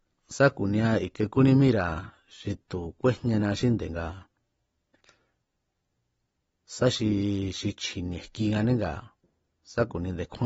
sa ku̱nia i̱ke kúnímíra̱ xi tu̱ kúejñania xí nde̱ ngaa̱ sa xi chji̱ni̱e̱ jki ngané ngaa̱ sá ku̱ni nde̱kjúánne̱